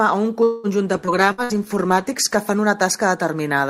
o un conjunt de programes informàtics que fan una tasca determinada.